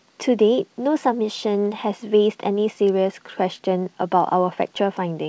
to date no submission has raised any serious question about our factual findings